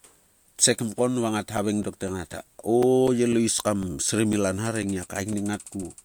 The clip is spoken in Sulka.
tsek mkon va ngat havaeng dok te. O-ye lois kam srim ila nhar e. Ngia kaeknik ngatku. To khuler gi kotek pis korsang